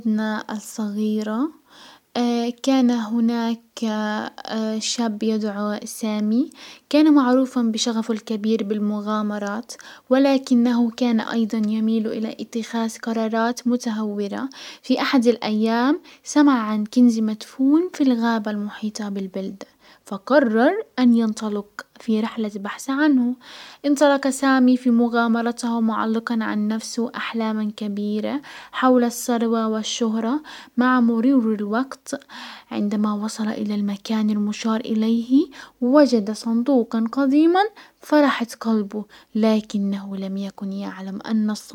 بلدنا الصغيرة كان هناك شاب يدعو سامي، كان معروفا بشغفه الكبير بالمغامرات، ولكنه كان ايضا يميل الى اتخاذ قرارات متهورة. في احد الايام سمع عن كنز مدفون في الغابة المحيطة بالبلدة، فقرر ان ينطلق في رحلة بحث عنه. انطلق سامي في مغامرته معلقا عن نفسه احلاما كبيرة حول السروة والشهرة مع مرور الوقت، عندما وصل الى المكان المشار اليه وجد صندوقا قديما فرحة قلبه، لكنه لم يكن يعلم ان